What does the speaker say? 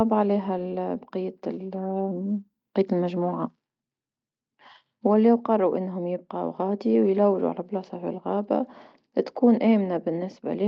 عليها بقية بقية المجموعة، ولاو قرو أنهم يبقاو غادي ويلوجو على بلاصة في الغابة أتكون أمنة بالنسبة